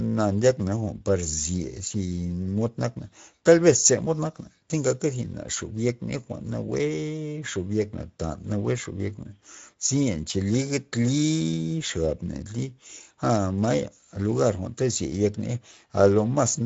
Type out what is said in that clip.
na ndyak jwa'n zye zi mod nakna talbes zemod nakna taka xob yekna ley jwa'n nawe xob yekna tan nawue xob yekna ze len li li xabna li aa may a na lugar jwa'n ta ziey ndyak ney a lo mas